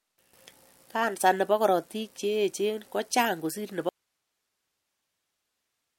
Kansa nebo korotik cheyech kochang kosir nebo